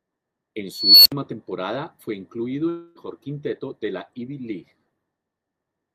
En última temporada fue incluido mejor quinteto de la Ivy League.